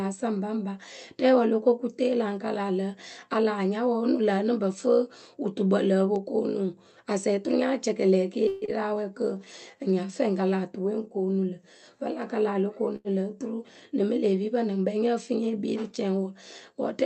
lǎ sa ŋpaŋpa rɛɛwǝ o lo ko kuŋ teela ŋ kala lǝ̈ a laa nya wǝǝ onuŋ ŋlǝ̈ ǝ ŋ pǝ fǝ wutukpǝ lǝ o po koonu. Asɛ oturu nya cɛkɛlɛ ekeeri rǝ awɛ kɨ ŋ nya fɛɛ ŋ kala tuwe ŋ koonu lǝ̈. Vǝ́ la kala lo koonulǝ̈ oturu nɨ mɨ lë pipǝ nɨ ŋkpɛ nyǝ fɨ nye kpii rǝ cɛŋwǝ. Wǝ́